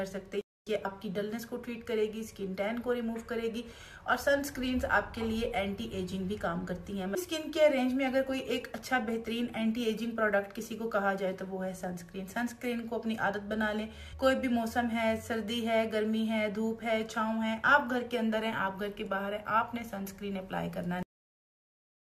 सकते ये आपकी डलनेस को ट्रीट करेगी स्किन टैन को रिमूव करेगी और सनस्क्रीन आपके लिए एंटी एजिंग भी काम करती हैं स्किन केयर रेंज में अगर कोई एक अच्छा बेहतरीन एंटी एजिंग प्रोडक्ट किसी को कहा जाए तो वो है सनस्क्रीन सनस्क्रीन को अपनी आदत बना लें कोई भी मौसम है सर्दी है गर्मी है धूप है छाँव है आप घर के अंदर हैं आप घर के बाहर हैं आपने सनस्क्रीन अप्लाई करना